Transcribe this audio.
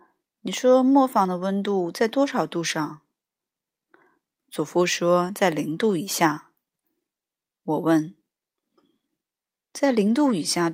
你说磨坊的温度在多少度上？”祖父说：“在零度以下。”我问。在零度以下